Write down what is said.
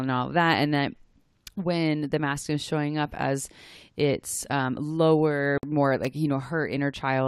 all of that and that when the masculine is showing up as its um, lower, more like you know her inner child